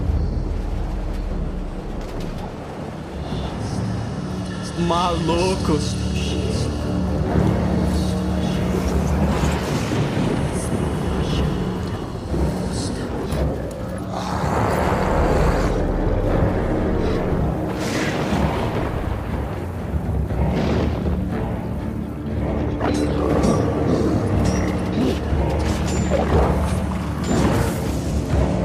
Malucos.